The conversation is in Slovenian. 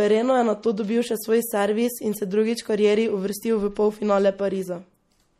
Suvereno je nato dobil še svoj servis in se drugič v karieri uvrstil v polfinale Pariza.